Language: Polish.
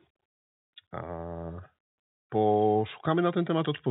poszukamy na ten temat odpowiedzi.